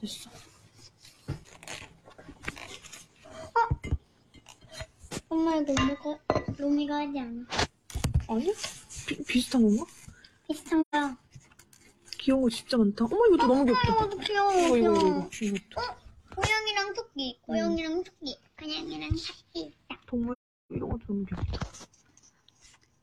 됐어. 어? 엄마 이거 로미가, 로미가 하지 않아? 아니야? 비, 비슷한 건가? 비슷한 거야. 귀여운 거 진짜 많다. 엄마 이것도 너무 귀엽다. 이것도 귀여워. 이거 이거 이거. 이것도. 어? 고양이랑 토끼, 고양이랑 토끼, 고양이랑 토끼 있다. 동물들 이런 것도 너무 귀엽다.